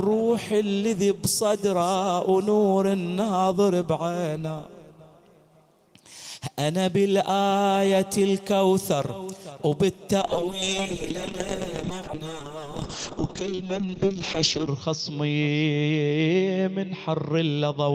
الروح الذي بصدره ونور الناظر بعينا أنا بالآية الكوثر وبالتأويل أنا معناه وكل من بالحشر خصمي من حر